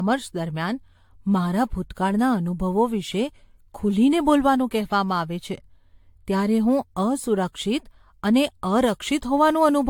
પરામર્શ દરમિયાન મારા ભૂતકાળના અનુભવો વિશે ખુલીને બોલવાનું કહેવામાં આવે છે ત્યારે હું અસુરક્ષિત અને અરક્ષિત હોવાનું